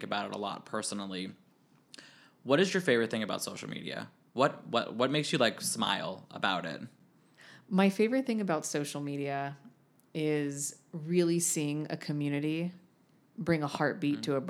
about it a lot personally. What is your favorite thing about social media? What what what makes you like smile about it? My favorite thing about social media is really seeing a community bring a heartbeat mm-hmm. to a